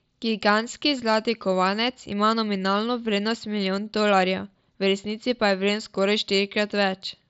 Gigantski zlati kovanec ima nominalno vrednost milijon dolarjev, v resnici pa je vreden skoraj štirikrat več.